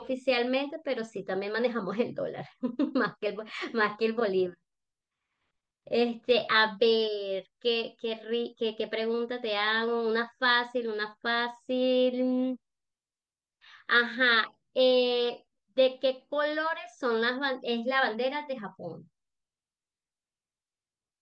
oficialmente, pero sí también manejamos el dólar, más que el, bo- más que el bolívar. Este, a ver, ¿qué, qué, ri- qué, qué pregunta te hago? Una fácil, una fácil. Ajá, eh, ¿de qué colores son las, ban- es la bandera de Japón?